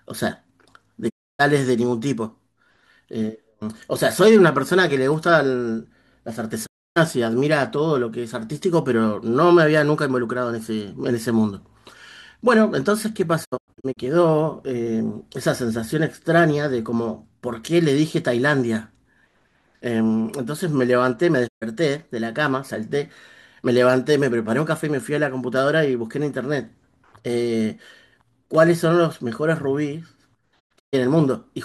o sea, de cristales de ningún tipo. Eh, o sea, soy una persona que le gusta las artesanías y admira todo lo que es artístico, pero no me había nunca involucrado en ese, en ese mundo. Bueno, entonces, ¿qué pasó? Me quedó eh, esa sensación extraña de como, ¿por qué le dije Tailandia? Em, entonces me levanté, me desperté de la cama, salté, me levanté, me preparé un café, y me fui a la computadora y busqué en internet eh, cuáles son los mejores rubíes que hay en el mundo. Y